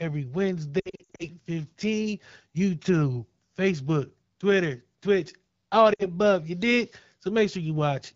every Wednesday, 8.15, YouTube, Facebook, Twitter, Twitch, all above. You dig? So make sure you watch,